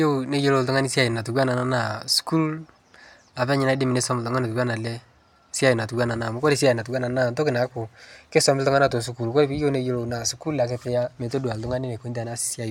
niyolou ltungani siai natuwaa anaa naa sukuul apeny naidim neisom ltungani otuwana alee siai natuwaa anaa amu kore siai natuwanaa anaa naa ntokii naaku keisomi ltungani te sukuul kore piiyeu neyelou naa sukuul akee piiya metodua ltungani neikoni metaasi